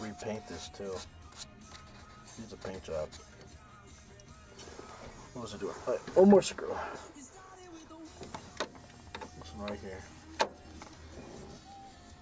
repaint this too. Use a paint job. What was I doing? Right, one more screw right here.